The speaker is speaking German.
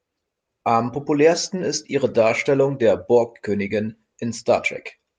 Am populärsten ist ihre Darstellung der "Borgkönigin" in "Star Trek".